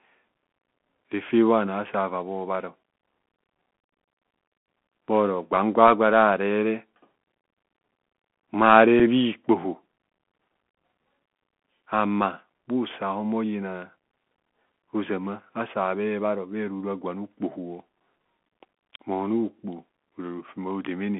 refe bho bhanor asa va bho bharo gwan gwo ara rere mma re bhikpoho. ama bhusa omoyina ozama asa bhebharo bhero ora gwan okpoho mona okpoho ora rofem a'odemene